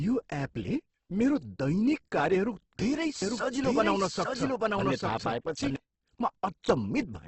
यो एपले मेरो दैनिक कार्यहरू धेरै सजिलो बनाउन सक्छ भन्ने थाह पाएपछि म अचम्मित भएँ।